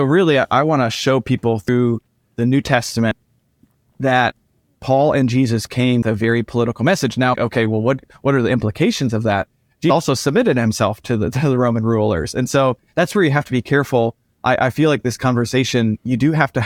really, I, I want to show people through the New Testament that Paul and Jesus came a very political message. Now okay, well, what what are the implications of that? also submitted himself to the, to the Roman rulers, and so that's where you have to be careful. I, I feel like this conversation, you do have to